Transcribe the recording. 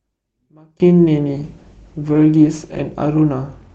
Makineni Verghese and Aruna